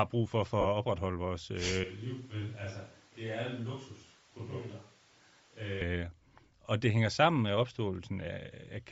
brug for for at opretholde vores øh, liv, vel? Altså, det er luksusprodukter. Mm. Øh, og det hænger sammen med opståelsen af, af